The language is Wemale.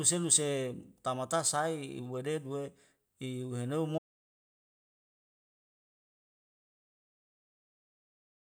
selu se tamata sai i buadedu e i wehenomo